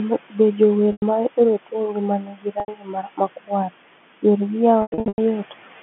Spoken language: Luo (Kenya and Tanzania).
Be jower ma jorotenge ma nigi rangi 'makwar' yoregi yaore mayot?